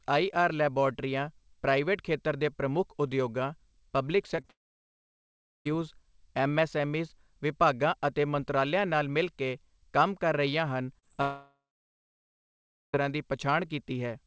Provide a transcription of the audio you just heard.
CSIR ਲੈਬਾਰਟਰੀਆਂ private ਖੇਤਰ ਦੇ ਪ੍ਰਮੁੱਖ ਉਦਯੋਗਾਂ, ਪਬਲਿਕ ਸੈਕਟਰ ਪੀਐੱਸਯੂਜ਼, ਐੱਮਐੱਸਐੱਮਈਜ਼, ਵਿਭਾਗਾਂ ਅਤੇ ਮੰਤਰਾਲਿਆਂ ਨਾਲ ਮਿਲ ਕੇ ਕੰਮ ਕਰ ਰਹੀਆਂ ਹਨ ਦੀ ਪਛਾਣ ਕੀਤੀ ਹੈ